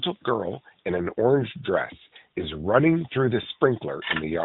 girl in an orange dress is running through the sprinkler in the